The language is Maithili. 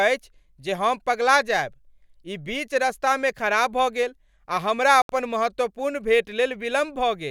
अछि जे हम पगला जायब। ई बीच रस्तामे खराब भऽ गेल, आ हमरा अपन महत्वपूर्ण भेँट लेल विलम्ब भऽ